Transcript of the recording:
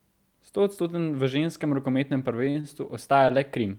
Stoodstoten v ženskem rokometnem prvenstvu ostaja le Krim.